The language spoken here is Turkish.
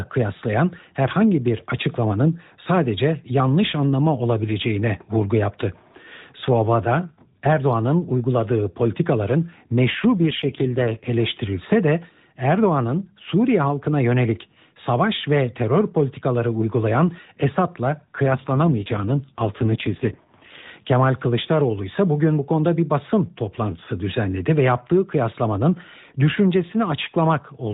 kıyaslayan herhangi bir açıklamanın sadece yanlış anlama olabileceğine vurgu yaptı. Svoboda Erdoğan'ın uyguladığı politikaların meşru bir şekilde eleştirilse de Erdoğan'ın Suriye halkına yönelik savaş ve terör politikaları uygulayan Esad'la kıyaslanamayacağının altını çizdi. Kemal Kılıçdaroğlu ise bugün bu konuda bir basın toplantısı düzenledi ve yaptığı kıyaslamanın düşüncesini açıklamak